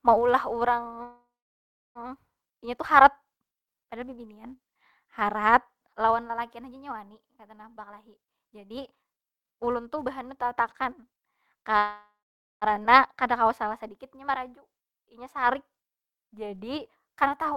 Maulah urang, inya tu harat padahal bibinian, harat lawan lalakian aja inya wani kaytu nah, bakalahi. Jadi, ulun tu karana kada kawa salah sadikit inya maraju. Inya sarik, jadi kada tahu